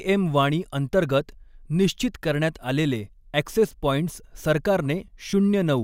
PM Wani अंतर्गत निश्चित करण्यात आलेले ॲक्सेस पाँईंटस सरकारने नऊ.